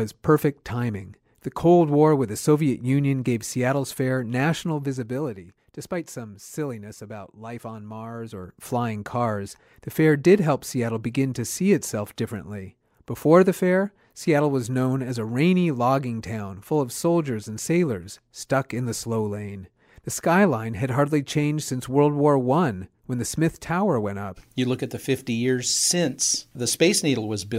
perfect timing. The Cold War with the Soviet Union gave Seattle's fair national visibility. Despite some silliness about life on Mars or flying cars, the fair did help Seattle begin to see itself differently. Before the fair, Seattle was known as a rainy logging town full of soldiers and sailors stuck in the slow lane. The skyline had hardly changed since World War I when the Smith Tower went up. You look at the 50 years since the Space Needle was